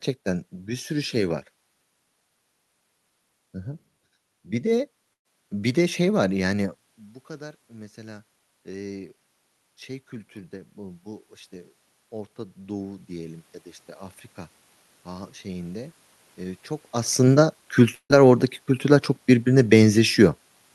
Gerçekten bir sürü şey var. Hı hı. Bir de bir de şey var yani bu kadar mesela e, şey kültürde bu, bu işte Orta Doğu diyelim ya da işte Afrika ha- şeyinde e, çok aslında kültürler oradaki kültürler çok birbirine benzeşiyor.